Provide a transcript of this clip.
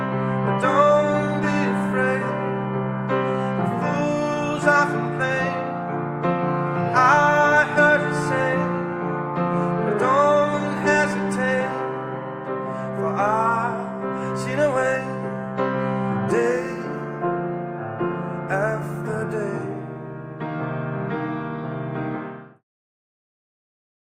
the street